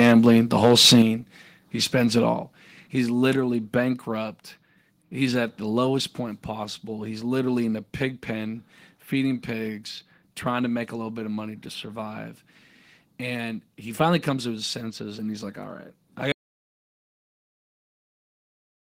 gambling, the whole scene. He spends it all. He's literally bankrupt. He's at the lowest point possible. He's literally in a pig pen, feeding pigs, trying to make a little bit of money to survive. And he finally comes to his senses and he's like, all right, I got